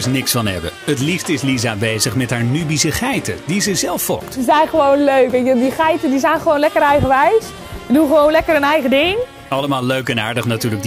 niks van hebben. Het liefst is Lisa bezig met haar Nubische geiten, die ze zelf fokt. Ze zijn gewoon leuk. Die geiten die zijn gewoon lekker eigenwijs. Doe gewoon lekker een eigen ding. Allemaal leuk en aardig natuurlijk,